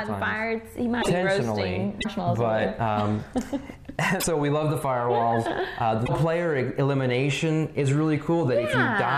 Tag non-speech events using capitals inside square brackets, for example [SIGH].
times. the fire. He might be roasting marshmallows. But um, [LAUGHS] [LAUGHS] so we love the firewalls. Uh, the player elimination is really cool. That yeah. if you